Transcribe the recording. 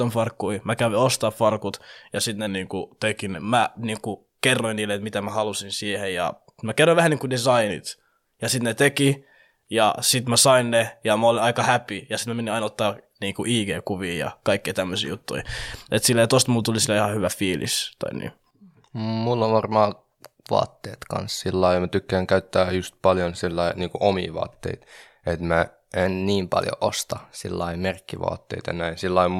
farkkui, mä kävin ostaa farkut ja sitten ne niin kuin tekin, mä niin kuin kerroin niille, että mitä mä halusin siihen ja mä kerroin vähän niin kuin designit ja sitten ne teki ja sitten mä sain ne ja mä olin aika happy ja sitten mä menin aina ottaa niin IG-kuvia ja kaikkea tämmöisiä juttuja. Että silleen tosta mulla tuli silleen ihan hyvä fiilis tai niin. Mulla on varmaan vaatteet kanssa sillä lailla. Mä tykkään käyttää just paljon sillä lailla, niin omia vaatteita. Että mä en niin paljon osta sillä lailla merkkivaatteita näin. Sillä lailla